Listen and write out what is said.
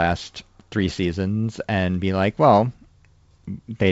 last three seasons, and be like, well, they